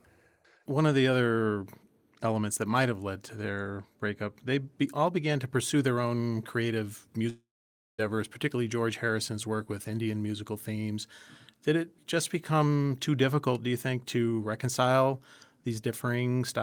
One of the other elements that might have led to their breakup, they be, all began to pursue their own creative endeavors, particularly George Harrison's work with Indian musical themes. Did it just become too difficult, do you think, to reconcile these differing